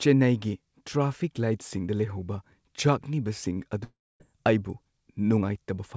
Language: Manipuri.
ꯆꯦꯟꯅꯥꯏꯒꯤ ꯇ꯭ꯔꯥꯐꯤꯛ ꯂꯥꯏꯠꯁꯤꯡꯗ ꯂꯩꯍꯧꯕ ꯆꯥꯛꯅꯤꯕꯁꯤꯡ ꯑꯗꯨꯅ ꯑꯩꯕꯨ ꯅꯨꯡꯉꯥꯏꯇꯕ